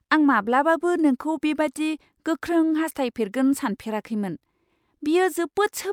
आं माब्लाबाबो नोंखौ बेबादि गोख्रों हासथायफेरगोन सानफेराखैमोन । बेयो जोबोद